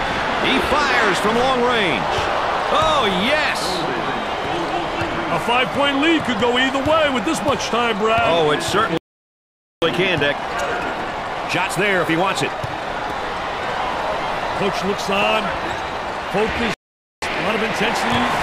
He fires from long range. Oh, yes. A five-point lead could go either way with this much time, Brad. Oh, it certainly can, Dick. Shot's there if he wants it. Coach looks on, focused, a lot of intensity, a